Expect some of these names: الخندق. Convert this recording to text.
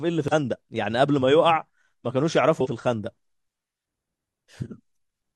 ايه اللي في الخندق يعني قبل ما يقع ما كانوش يعرفوا في الخندق